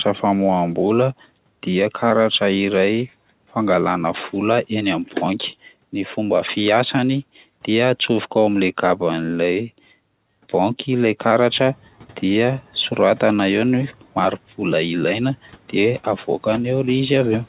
famoaham-bola dia karatra iray fangalana vola eny amin'ny banky. Ny fomba fiasany dia atsofoka ao amin'lay GABn'ilay banky ilay karatra dia soratana eo ny mari-bola ilaina de avoakany eo le izy avy eo.